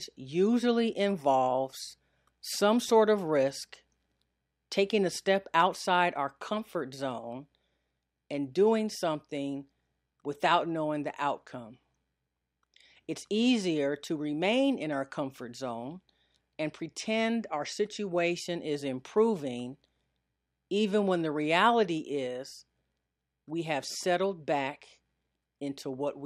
usually involves some sort of risk taking a step outside our comfort zone and doing something without knowing the outcome. It's easier to remain in our comfort zone and pretend our situation is improving, even when the reality is we have settled back into what